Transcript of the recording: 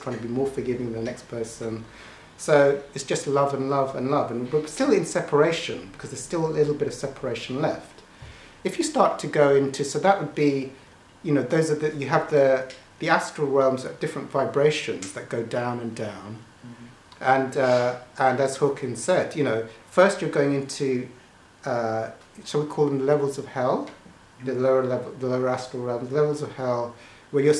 trying to be more forgiving than the next person. So it's just love and love and love. And we're still in separation because there's still a little bit of separation left. If you start to go into, so that would be, you know, those are the, you have the, the astral realms at different vibrations that go down and down. Mm-hmm. And, uh, and as Hawkins said, you know, first you're going into, uh, shall we call them levels of hell? the lower level, the lower astral realms, levels of hell, where you're